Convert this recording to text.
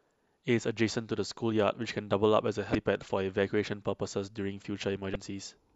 IT is adjacent to the schoolyard which can double up as A helipad for evacuation purposes during future emergencies